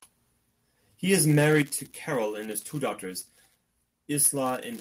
He is married to Carol and has two daughters, Isla and